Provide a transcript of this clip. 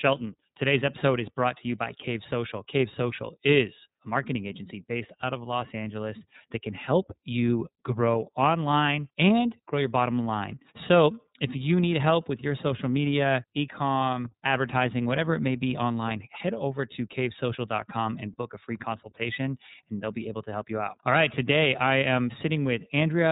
Shelton. Today's episode is brought to you by Cave Social. Cave Social is a marketing agency based out of Los Angeles that can help you grow online and grow your bottom line. So, if you need help with your social media, e-com, advertising, whatever it may be online, head over to cavesocial.com and book a free consultation and they'll be able to help you out. All right, today I am sitting with Andrea